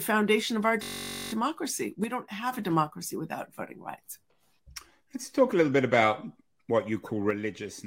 foundation of our democracy. We don't have a democracy without voting rights. Let's talk a little bit about what you call religious nationalism.